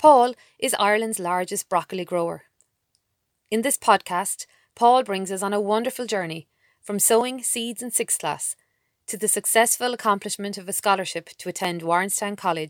Paul is Ireland's largest broccoli grower. In this podcast, Paul brings us on a wonderful journey from sowing seeds in sixth class to the successful accomplishment of a scholarship to attend Warrenstown College,